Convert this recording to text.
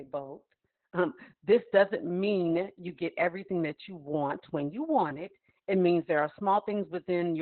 both um, this doesn't mean you get everything that you want when you want it. It means there are small things within